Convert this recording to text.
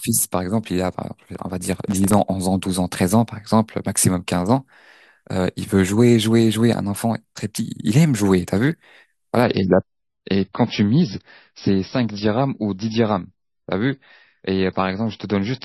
fils par exemple, il a, par exemple, on va dire 10 ans, 11 ans, 12 ans, 13 ans par exemple, maximum 15 ans, Euh, il veut jouer, jouer, jouer, un enfant très petit, il aime jouer, t'as vu? Voilà, et, la- et quand tu mises, c'est 5 dirhams ou 10 dirhams, t'as vu? Et euh, par exemple, je te donne juste